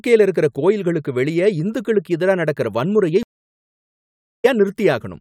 யுகேல இருக்கற கோவில்களுக்கு வெளிய ஹிந்துக்களுக்கு எதிரா நடக்கற வன்முறையை நிறுத்தியாகணும்